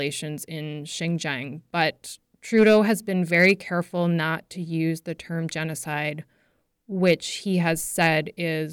violations in Xinjiang. But Trudeau has been very careful not to use the term genocide which he has said is